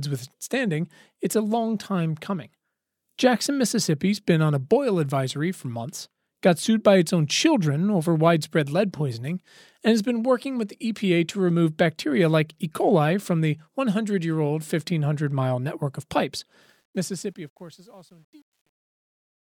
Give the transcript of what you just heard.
withstanding, it's a long time coming. Jackson, Mississippi's been on a boil advisory for months, got sued by its own children over widespread lead poisoning, and has been working with the EPA to remove bacteria like E. coli from the 100 year old 1,500 mile network of pipes. Mississippi, of course, is also in deep shit for mismanaging